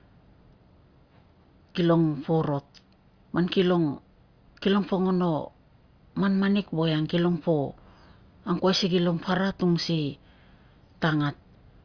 rot man kilong kilong po ngono manmanik voiang kilong po angkuai si kilong para tung si tangat.